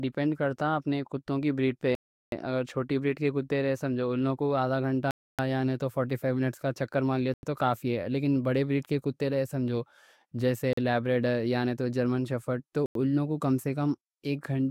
ڈیپینڈ کرتا اپنے کتوں کی بریڈ پہ。چھوٹی بریڈ کے کتے رہتے، سمجھو اُن لوگن کوں آدھا گھنٹا، یعنی تو 45 منٹ کا چکر مان لیے تو کافی ہے。لیکن بڑی بریڈ کے کتے رہتے، سمجھو جیسے لیبراڈور یعنی تو جرمن شیفرڈ، تو اُن لوگن کوں کم سے کم ایک گھنٹا،